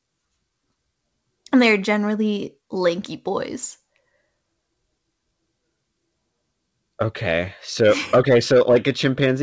And they're generally lanky boys. Okay. So okay, so like a chimpanzee